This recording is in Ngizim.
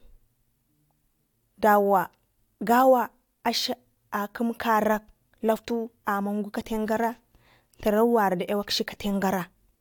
dawa gawa akshi akumu karak loktu anamangu kapengara tira wara da yawakshi ka ten gara